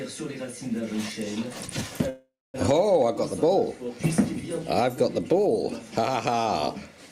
sur les racines d'un jeune chêne. Oh, I've got the ball. I've got the ball. Ha ha.